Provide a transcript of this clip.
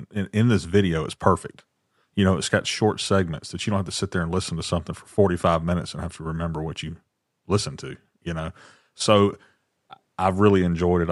in this video it's perfect you know it's got short segments that you don't have to sit there and listen to something for 45 minutes and have to remember what you listened to you know so i've really enjoyed it i